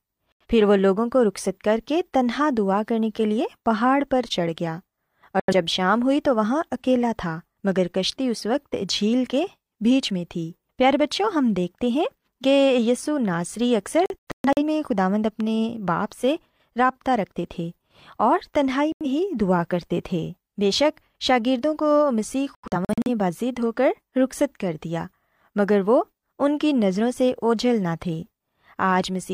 پھر وہ لوگوں کو رخصت کر کے تنہا دعا کرنے کے لیے پہاڑ پر چڑھ گیا اور جب شام ہوئی تو وہاں اکیلا تھا مگر کشتی اس وقت جھیل کے بیچ میں تھی پیارے بچوں ہم دیکھتے ہیں کہ یسو ناصری اکثر تنہائی میں خداوند اپنے باپ سے رابطہ رکھتے تھے اور تنہائی ہی دعا کرتے تھے بے شک شاگردوں کو مسیح خداون نے بازید ہو کر رخصت کر دیا مگر وہ ان کی نظروں سے اوجھل نہ تھے آج مسیح